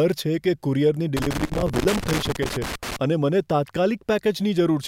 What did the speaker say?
ડર છે કે કુરિયરની ડિલિવરીમાં વિલંબ થઈ શકે છે, અને મને તાત્કાલિક પેકેજની જરૂર